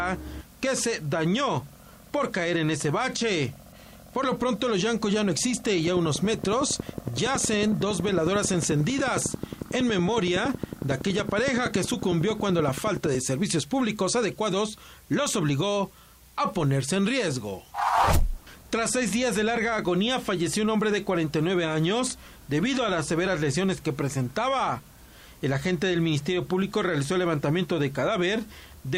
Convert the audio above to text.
que se dañó por caer en ese bache. Por lo pronto los yanco ya no existe y a unos metros yacen dos veladoras encendidas en memoria de aquella pareja que sucumbió cuando la falta de servicios públicos adecuados los obligó a ponerse en riesgo. Tras seis días de larga agonía falleció un hombre de 49 años debido a las severas lesiones que presentaba. El agente del Ministerio Público realizó el levantamiento de cadáver de